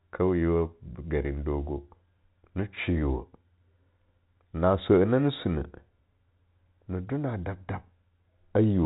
kauyewe garin dogo, ne shwe yiuweh, na'a swe'eh nani suneh, ne do na dab-dab a yiuweh,